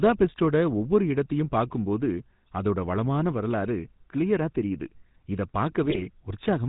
புதாபெஸ்டோட ஒவ்வொரு இடத்தையும் பாக்கும் போது அதோட வளமான வரலாறு கிளியரா தெரியுது, இத பாக்கவே உற்சாகமா